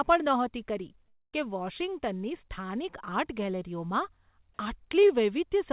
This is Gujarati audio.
પણ નહોતી કરી કે વોશિંગ્ટનની સ્થાનિક આર્ટ ગેલેરીઓમાં આટલી વૈવિધ્યસભર